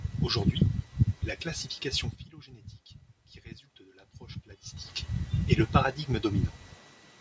Aujourd'hui, la classification phylogénétique, qui résulte de l'approche cladistique, est le paradigme dominant.